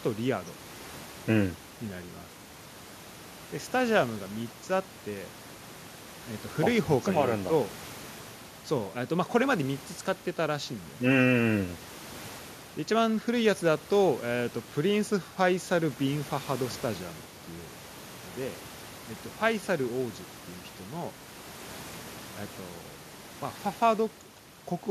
都リヤドになります。うん、でスタジアムが3つあってえー、と、古い方から見ると、そう、えと、まあ、これまで3つ使ってたらしいんだよね。うんで一番古いやつだと,、えーと、プリンス・ファイサル・ビン・ファハド・スタジアムっていうので、えっ、ー、と、ファイサル王子っていう人の、えっ、ー、とまあ、ファファド国